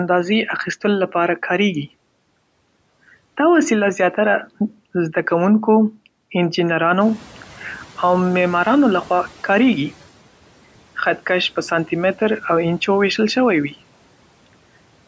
اندازی اخیستلو لپاره کارېږي. دا وسیله زیاتره د زده کوونکو، انجنیرانو او معمارانو لخوا کارېږي. خطکش په سانتي‌متر او انچو وېشل شوی وي.